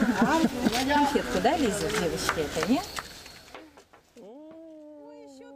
Конфетку, да, Лиза, девочки, это, нет? Ой, еще